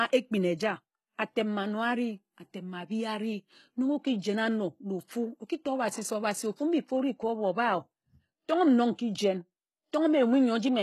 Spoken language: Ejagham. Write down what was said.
ekpin eja atem anor ari atem ábi ari nnon oki jen ano na ofu oki tor obhasi se obhasi ofu mbi mfa ori ka obo oba o ton nnon ki jen tonhe mme eyumi